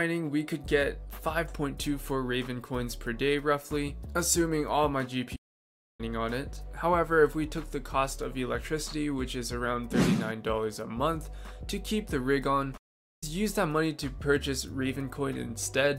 mining, we could get 5.24 Raven coins per day roughly, assuming all my GPUs mining on it. However, if we took the cost of electricity, which is around $39 a month, to keep the rig on, just use that money to purchase Raven coin instead,